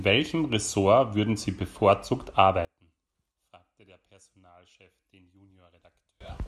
welchem Ressort würden Sie bevorzugt arbeiten?, fragte der Personalchef den Junior-Redakteur.